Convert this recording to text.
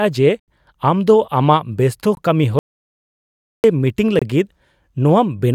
ᱡᱮ ᱟᱢ ᱫᱚ ᱟᱢᱟᱜ ᱵᱮᱥᱛᱚ ᱠᱟᱹᱢᱤᱦᱚᱨᱟ ᱢᱤᱴᱤᱝ ᱞᱟᱹᱜᱤᱫ ᱱᱚᱣᱟᱢ ᱵᱮᱱᱟᱣ